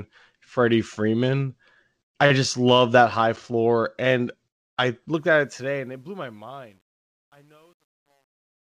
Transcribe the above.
Freddie Freeman. I just love that high floor. And I looked at it today and it blew my mind. I know it's a small sample